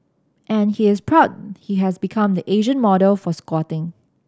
and he is proud he has become the Asian model for squatting